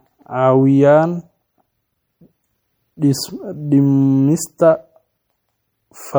caawiyaan dhimista